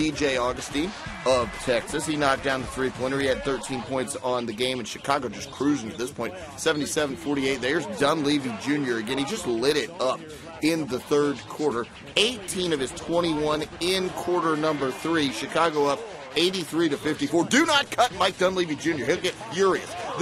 DJ Augustin of Texas. He knocked down the three pointer. He had 13 points on the game, and Chicago just cruising at this point 77 48. There's Dunleavy Jr. again. He just lit it up in in the third quarter. 18 of his 21 in quarter number three. Chicago up 83 to 54. Do not cut Mike Dunleavy Jr. He'll get furious.